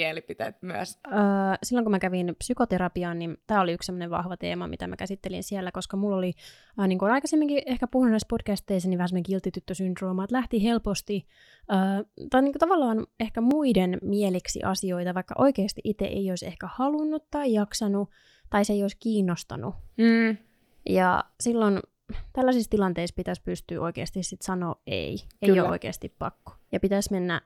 mielipiteet myös? Öö, silloin kun mä kävin psykoterapiaan, niin tämä oli yksi sellainen vahva teema, mitä mä käsittelin siellä, koska mulla oli, äh, niin kuin aikaisemminkin ehkä puhunut näissä podcasteissa, niin vähän semmoinen kiltityttösyndrooma, että lähti helposti, äh, tai niin kuin tavallaan ehkä muiden mieliksi asioita, vaikka oikeasti itse ei olisi ehkä halunnut tai jaksanut, tai se ei olisi kiinnostanut. Mm. Ja silloin tällaisissa tilanteissa pitäisi pystyä oikeasti sit sanoa ei. Ei Kyllä. ole oikeasti pakko. Ja pitäisi mennä,